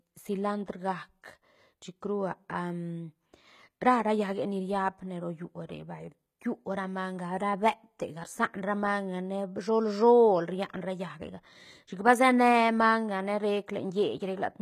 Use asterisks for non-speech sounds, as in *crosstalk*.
silandr gac chic ru *hesitation* rá ra llaäge ni riapne ro llü re vay rquiu ra manga ra betega rsan ra mangane shol- shol rian ra llaä gega chic va sene mangane rec len lleit lad